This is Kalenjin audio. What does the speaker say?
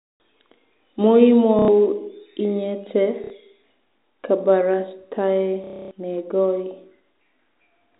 muimwou inyete kabarastae negooi.